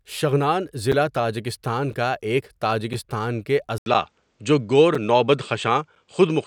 Shughnan ضلع Tajikistan کا ایک تاجکستان کے اضلاع جو گورنو بدخشاں خود